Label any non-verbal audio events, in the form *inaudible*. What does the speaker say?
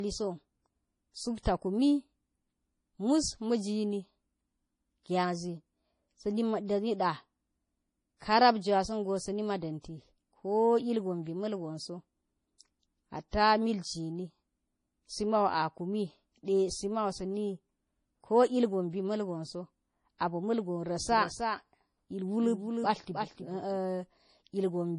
son suk ta kmani mu s ma̱ ji ni nyazi s maji ni nyazi s ani da karap gwasan go sa nima danti ko ilgon mbi malgon so hatta milgiri, sim au sa̱ ni de ko ilgon mbi mlgan so a bi malgon rasa wul *hesitation* gan